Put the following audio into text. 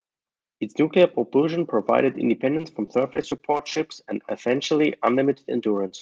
Its nuclear propulsion provided independence from surface support ships and essentially unlimited endurance.